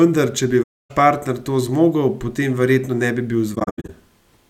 Vendar če bi partner to zmogel, potem verjetno ne bi bil z vami.